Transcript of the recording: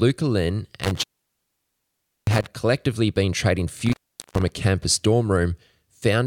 Luca Lin collectively been trading campus dorm room, founded